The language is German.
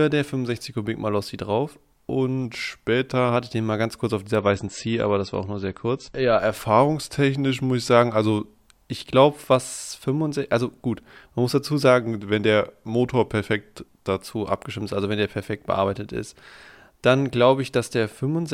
der 65 Kubik Malossi drauf und später hatte ich den mal ganz kurz auf dieser weißen Zieh, aber das war auch nur sehr kurz. Ja, erfahrungstechnisch muss ich sagen, also ich glaube, was 65, also gut, man muss dazu sagen, wenn der Motor perfekt dazu abgestimmt ist, also wenn der perfekt bearbeitet ist, dann glaube ich, dass der 65